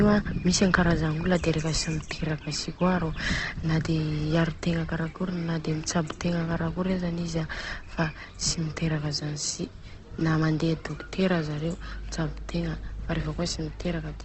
Io an misy ankarazagna olona reka tsy miteraka si kôa rô, nade iarotegna karakory nade itsabotegna karakory aza izy an fa tsy miteraka zany si, na mandeha dokotera zareo mitsabo-tegna fa reva kôa tsy miteraka de